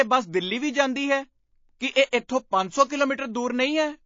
ਬੱਸ ਦਿੱਲੀ ਵੀ ਜਾਂਦੀ ਹੈ? ਕੀ ਇਹ ਇੱਥੋਂ ਪੰਜ ਸੌ ਕਿਲੋਮੀਟਰ ਦੂਰ ਨਹੀਂ ਹੈ?